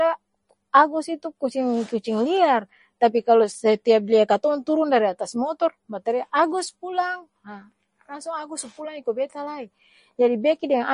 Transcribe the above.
padahal agus itu kucing kucing-liar, tapi kalo setiap lia katong turung dari atas motor, batarea agus pulang! Haa langsung agus su pulang iko beta lai, jadi beki deng